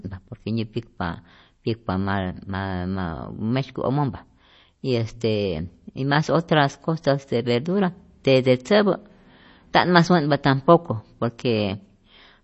wä'npa por que nyä tzäkpa tzyäkpa ma ma ma mesyku omompa y este y mas otras cosas de verdura de tzäpä nta't wä'npa tampoco por que